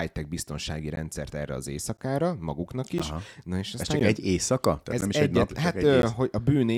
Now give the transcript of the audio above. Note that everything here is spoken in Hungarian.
high-tech biztonsági rendszert erre az éjszakára, maguknak is. Aha. Na, és ez csak jön. egy éjszaka? Tehát ez nem is egy, egy nap, hát egy éjszaka. hogy a bűn